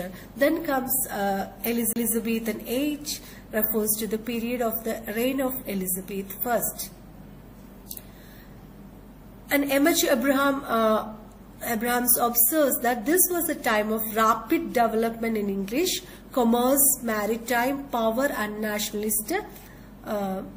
Then comes uh, Elizabethan age, refers to the period of the reign of Elizabeth I. And M. H. Abraham uh, Abrahams observes that this was a time of rapid development in English, commerce, maritime, power and nationalist uh,